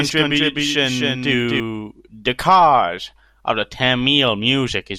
contribution to the cause of Tamil music is